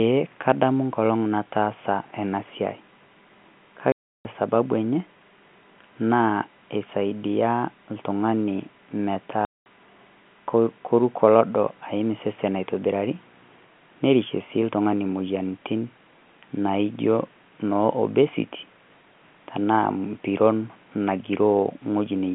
ee kadamu nkolong' natasa enasiai, kake sababu enye naa kisaidia oltung'ani metaa keruko loodo aim sesen aitobirari nerishie sii oltung'ani moyiaritin naijioo noo obesity tenaa impiron nagiro wueji